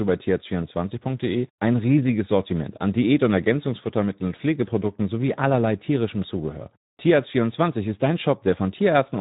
du bei tierarzt24.de ein riesiges Sortiment an Diät- und Ergänzungsfuttermitteln, Pflegeprodukten sowie allerlei tierischem Zubehör. Tierarzt24 ist dein Shop, der von Tierärzten